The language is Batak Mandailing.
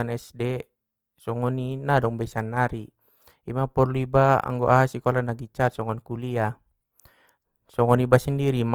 sd! Songoni nadong be sannari ima porlu iba anggo aha sikola nagincat songon kuliah, songon iba sendiri